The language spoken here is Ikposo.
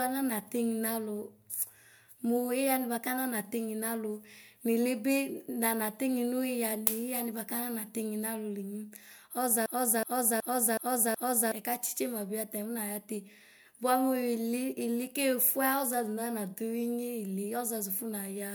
ananatɩm nʋ alʋ mʋ ɩɣa wanɩ bʋakʋ ananatɩm nʋ alʋ ɩlɩbɩ nana tinɩ nalʋ nana tinɩ nʋ ɩɣa ya wanɩ kanana tinɩ nalʋ ɣenyi ɔzazʋ ɛkatsɩtse mabɩo atamɩ afɔ naya te bʋamʋ ili kefʋea ɔzazʋ natʋ ɩnye ɩlɩ ɔzazʋ fɔnaya